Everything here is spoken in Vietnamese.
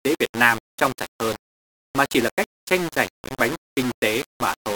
tế Việt Nam trong sạch hơn, mà chỉ là cách tranh giành miếng bánh kinh tế mà thôi.